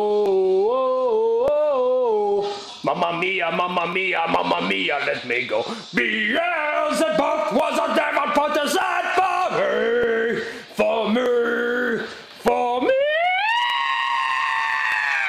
Mamma mia, mamma mia, mamma mia, let me go. Beelzebub was a devil put aside for me, for me,